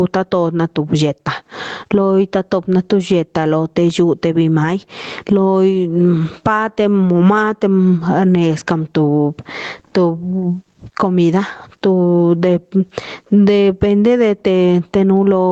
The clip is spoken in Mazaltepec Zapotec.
ta to na to bllieta lo ta to na to bllieta lato nllute bin mai loi pate mumaten anes kan ton to comida to de tit de depende de te nulo